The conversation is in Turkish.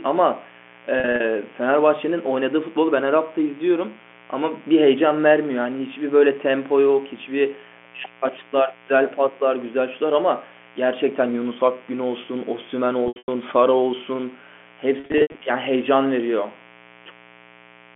ama e, Fenerbahçe'nin oynadığı futbolu ben her hafta izliyorum. Ama bir heyecan vermiyor. Yani hiçbir böyle tempo yok, hiçbir açıklar, güzel paslar, güzel şutlar ama gerçekten Yunus Akgün olsun, Osimhen olsun, Sara olsun hepsi yani heyecan veriyor.